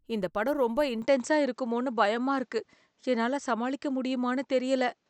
இந்த படம் ரொம்ப இன்டென்ஸா இருக்குமோனு பயமா இருக்கு, என்னால சமாளிக்க முடியுமானு தெரியல.